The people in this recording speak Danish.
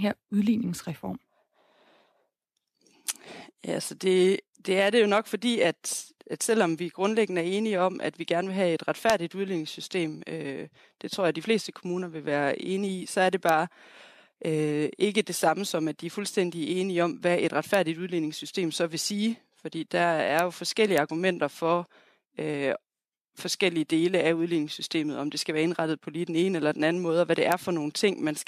her udligningsreform? Ja, så altså, det, det er det jo nok fordi, at, at selvom vi grundlæggende er enige om, at vi gerne vil have et retfærdigt udligningssystem, øh, det tror jeg, de fleste kommuner vil være enige i, så er det bare øh, ikke det samme som, at de er fuldstændig enige om, hvad et retfærdigt udligningssystem så vil sige. Fordi der er jo forskellige argumenter for øh, forskellige dele af udligningssystemet, om det skal være indrettet på lige den ene eller den anden måde, og hvad det er for nogle ting, man skal